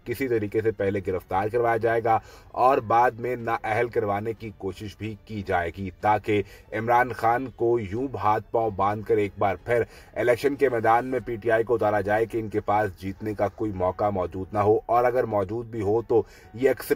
किसी तरीके से पहले गिरफ्तार करवाया जाएगा और बाद में नाअहल करवाने की कोशिश भी की जाएगी ताकि इमरान खान को यूं हाथ पाँव बांध कर एक बार फिर इलेक्शन के मैदान में पीटीआई को उतारा जाए कि इनके पास जीतने का कोई मौका मौजूद ना हो और अगर मौजूद भी हो तो ये अक्सरियत